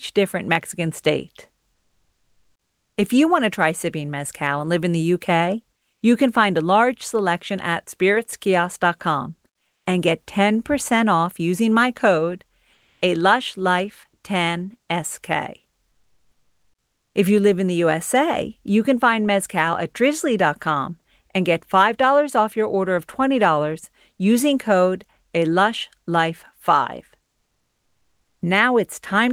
different Mexican state. If you want to try sipping Mezcal and live in the UK, you can find a large selection at spiritskiosk.com and get 10% off using my code a lush life 10 sk If you live in the USA, you can find Mezcal at drizly.com and get $5 off your order of $20 using code a lush life 5 now it's time